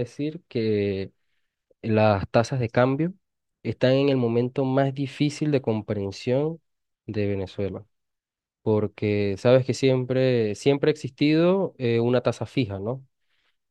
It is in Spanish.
decir que... las tasas de cambio están en el momento más difícil de comprensión de Venezuela, porque sabes que siempre, siempre ha existido eh, una tasa fija, ¿no?